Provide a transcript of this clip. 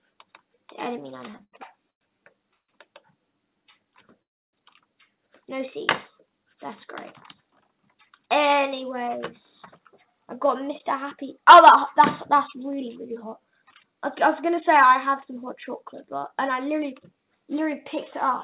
I didn't mean unhappy. No seeds. That's great. Anyways, I got Mr. Happy. Oh, that, that's that's really really hot. I, I was gonna say I have some hot chocolate, but and I literally, literally picked it up,